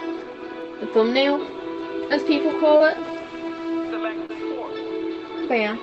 the thumbnail, as people call it. But yeah.